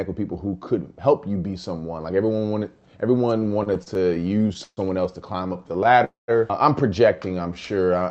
with people who could help you be someone. Like everyone wanted Everyone wanted to use someone else to climb up the ladder. Uh, I'm projecting, I'm sure, uh,